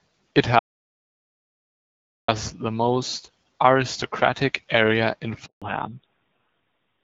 It has as the most 'aristocratic' area in Fulham.